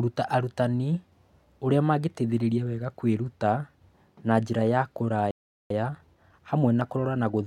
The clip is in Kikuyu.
Kũruta arutani ũrĩa mangĩteithĩrĩria wega kwĩruta na njĩra ya kũraya, hamwe na kũrora na